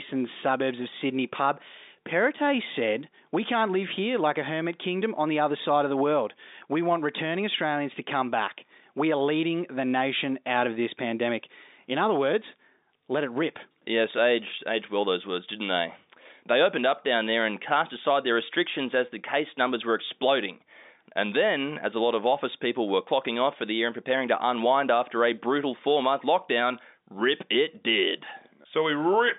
eastern suburbs of Sydney pub, Perrottet said, We can't live here like a hermit kingdom on the other side of the world. We want returning Australians to come back. We are leading the nation out of this pandemic. In other words, let it rip. Yes, aged, aged well those words, didn't they? They opened up down there and cast aside their restrictions as the case numbers were exploding. And then, as a lot of office people were clocking off for the year and preparing to unwind after a brutal four month lockdown, rip it did. So we ripped